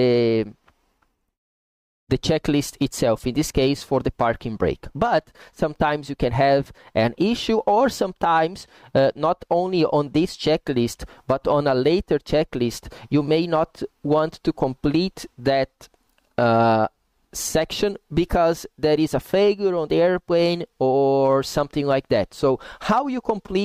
the the checklist itself, in this case for the parking brake. But sometimes you can have an issue or sometimes uh, not only on this checklist, but on a later checklist, you may not want to complete that uh, section because there is a failure on the airplane or something like that. So how you complete